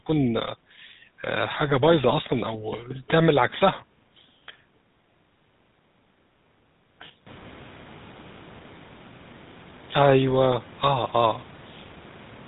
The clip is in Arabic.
يكون آه، حاجة بايظة اصلا او تعمل عكسها ايوه اه اه